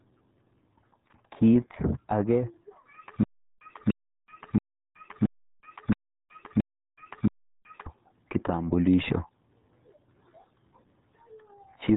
Kit ake kitambulisho.